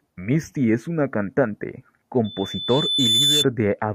Misty es una cantante, compositor y líder de